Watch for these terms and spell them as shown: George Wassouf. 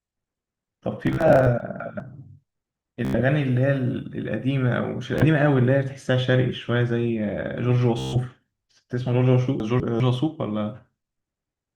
طب في بقى الاغاني اللي هي ال- القديمه او مش القديمه قوي اللي هي تحسها شرقي شويه زي آه، جورج وسوف تسمع جورج وسوف جورج وسوف ولا